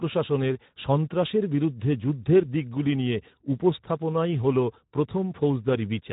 প্রশাসনের "সন্ত্রাসের বিরুদ্ধে যুদ্ধের" দিকগুলি নিয়ে "উপস্থাপনা"ই হল প্রথম ফৌজদারি বিচার।